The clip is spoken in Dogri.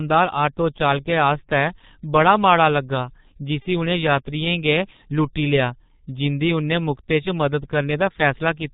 इमानदार आटो चालकै आस्तै बड़ा माड़ा लग्गा जिस्सी उʼनें यात्रियें गै लुट्टी लेआ जिंʼदी उʼन्नै मुख्तै च मदद करने दा फैसला